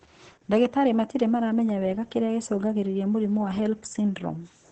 Ndagĩtarĩ matirĩ maramenya wega kĩrĩa gĩcũngagĩrĩria mũrimũ wa HELLP syndrome.